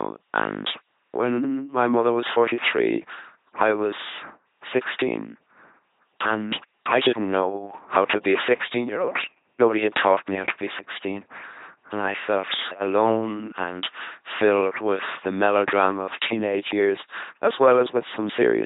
and when my mother was 43, I was 16, and I didn't know how to be a 16 year old, Nobody had taught me how to be 16. And I felt alone and filled with the melodrama of teenage years, as well as with some serious